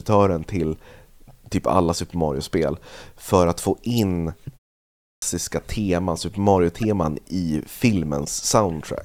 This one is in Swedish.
till typ alla Super Mario-spel, för att få in klassiska teman, Super Mario-teman i filmens soundtrack.